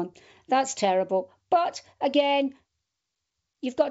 on. That's terrible. But again, you've got to